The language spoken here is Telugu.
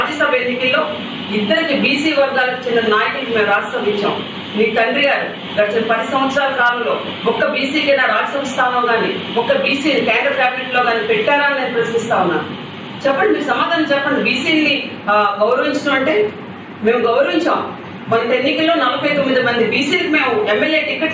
రాజ్యసభ ఎన్నికల్లో ఇద్దరికి బీసీ వర్గాలకు చెందిన నాయకులకు మేము రాజ్యసభ ఇచ్చాం మీ తండ్రి గారు గడిచిన పది సంవత్సరాల కాలంలో ఒక్క బీసీకి నా రాజ్యసభ స్థానంలో కానీ ఒక్క బీసీ కేంద్ర క్యాబినెట్లో కానీ పెట్టారా అని నేను ప్రశ్నిస్తా ఉన్నాను చెప్పండి మీరు సమాధానం చెప్పండి బీసీని గౌరవించడం అంటే మేము గౌరవించాం మన ఎన్నికల్లో నలభై తొమ్మిది మంది బీసీలకు మేము ఎమ్మెల్యే టికెట్లు